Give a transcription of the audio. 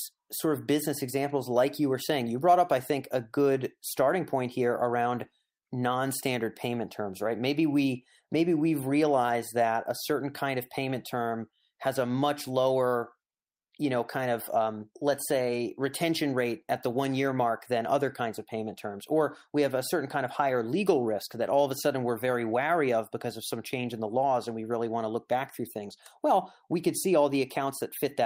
sort of business examples like you were saying. You brought up, I think, a good starting point here around non-standard payment terms, right? Maybe we maybe we've realized that a certain kind of payment term has a much lower you know, kind of, um, let's say, retention rate at the one year mark than other kinds of payment terms. Or we have a certain kind of higher legal risk that all of a sudden we're very wary of because of some change in the laws and we really want to look back through things. Well, we could see all the accounts that fit